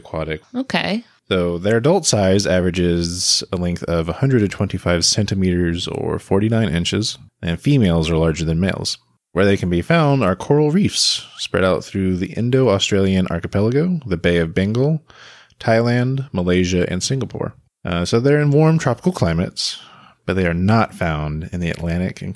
aquatic. Okay. So their adult size averages a length of 125 centimeters or 49 inches, and females are larger than males. Where they can be found are coral reefs spread out through the Indo Australian archipelago, the Bay of Bengal, Thailand, Malaysia, and Singapore. Uh, so they're in warm tropical climates but they are not found in the Atlantic and